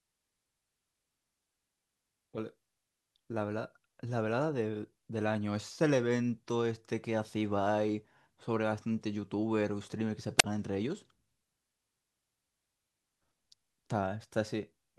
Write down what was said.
Ole, La verdad, la verdad de del año, es el evento este que hace Ibai sobre bastante youtuber o streamer que se pegan entre ellos. Está, está así.